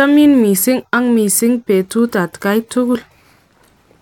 achamin mising ak mising betut atkai tugul.